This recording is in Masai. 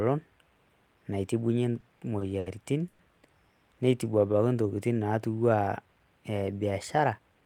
golon, naitibunye moyiaritin, neitibu apake ntokiting natiu ah e biashara,